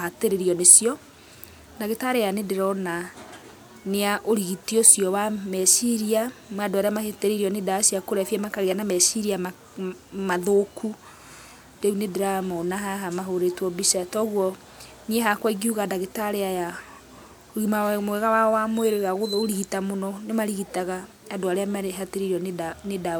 makahatĩrĩrio nĩ cio. Ndagĩtarĩ aya nĩndĩrona nĩ a ũrigiti ũcio wa meciria ma andũ arĩa mahatĩrĩirio nĩ ndawa cia kũrebia makagĩa na meciria mathũku. Rĩu nĩndĩramona haha mahũrĩtwo mbica .Kogwo niĩ ingiuga ndagĩtarĩ aya, ũgima mwega wao wa mwĩrĩ wa kũrigita mũno nĩ marigitaga andũ arĩa mahatĩrĩirio nĩ ndawa